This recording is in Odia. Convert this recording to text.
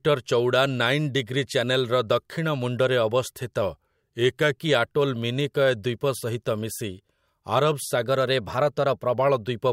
ଚଉଡ଼ା ନାଇନ୍ ଡିଗ୍ରୀ ଚ୍ୟାନେଲ୍‌ର ଦକ୍ଷିଣ ମୁଣ୍ଡରେ ଅବସ୍ଥିତ ଏକାକୀ ଆଟୋଲ୍ ମିନିକୟ ଦ୍ଵୀପ ସହିତ ମିଶି ଆରବ ସାଗରରେ ଭାରତର ପ୍ରବାଳ